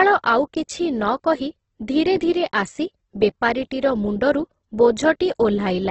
ଆଉ କିଛି ନ କହି ଧିରେ ଧିରେ ଆସି ବେପାରୀଟିର ମୁଣ୍ଡରୁ ବୋଝଟି ଓହ୍ଲାଇଲା